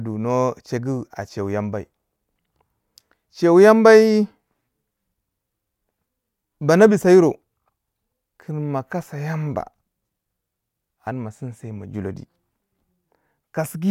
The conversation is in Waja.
du nwo chegu a cheu yambai, cheu yambai ba nabi sayiro kin ma kasa yamba an ma sinsai ma julo di kasgu